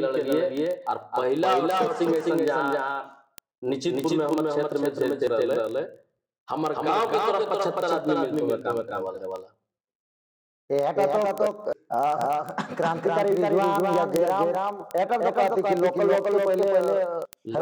मिल के लिए और पहला आउटसोर्सिंग ऐसा जहाँ निश्चितपुर में हमारे क्षेत्र में चल रहा है हमारे गांव के तोरा पचहत्तर आदमी मिलते तो हुए काम करे वाला तो क्रांतिकारी रिजवान या जयराम एटर तो कहते कि लोकल लोग के पहले